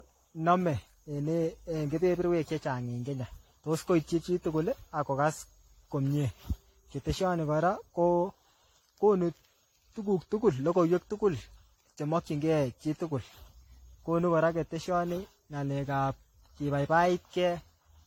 koname en-en keperperwek chechang en Kenya. Tos koitchi chitugul ,akokas komyee. Ketesiot ni kora, kokonu tuguk tugul, logoiwek tugul chemakchinkey chitugul. Konu kora ketesioni ngalek ap kibabibaitkey